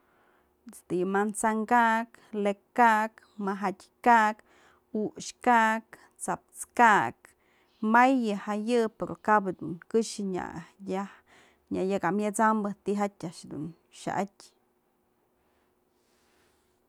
este yë manzana ka'ak, le'ek ka'ak, maja'adë ka'ak, u'uxë ka'ak, t'saps ka'ak may yë ja yë pero kap dun këxë ñya yaj, ñya yak jëmyët'sambë tyjatë a'ax dun xya'atyë.